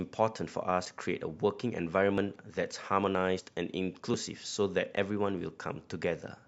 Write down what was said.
important for us to create a working environment that's harmonised and inclusive so that everyone will come together